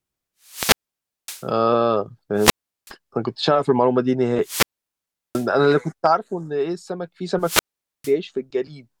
آه، أنا كنتش أعرف المعلومة دي نهائي أنا اللي كنت عارفه إن إيه السمك في سمك بيعيش في الجليد